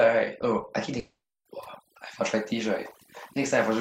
like right oh I keep !wah! I'm attractive right next time I for sure